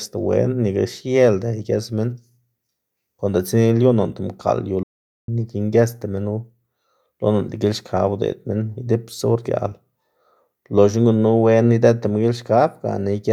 wen nika xielda iges minn, konde tseni lyu noꞌnda mkaꞌl yu nika ngesda minn lo noꞌnda gilxkab udeꞌd minn idibsa or giaꞌl, loxna wen ide'dtama gilxkab gana